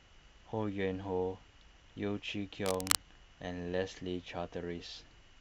Ho Yuen Hoe Yeo Chee Kiong and Leslie Charteris